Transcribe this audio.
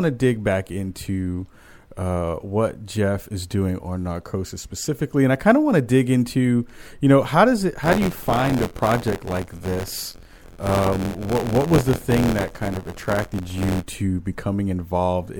to dig back into uh, what Jeff is doing on Narcosis specifically, and I kind of want to dig into, you know, how does it? How do you find a project like this? Um, what what was the thing that kind of attracted you to becoming involved